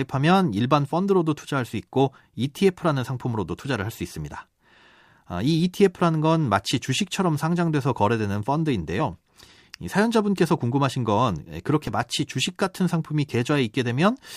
가입하면 일반 펀드로도 투자할 수 있고 ETF라는 상품으로도 투자를 할 수 있습니다. 아, 이 ETF라는 건 마치 주식처럼 상장돼서 거래되는 펀드인데요. 사연자분께서 궁금하신 건 예, 그렇게 마치 주식 같은 상품이 계좌에 있게 되면